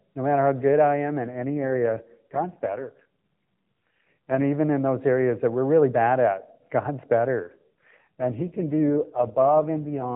no matter how good I am in any area, God's better. And even in those areas that we're really bad at, God's better. And He can do above and